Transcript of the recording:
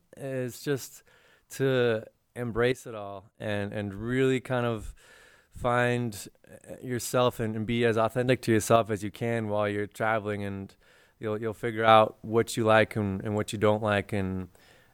is just to embrace it all and and really kind of find uh, yourself and, and, be as authentic to yourself as you can while you're traveling and you'll you'll figure out what you like and, and what you don't like and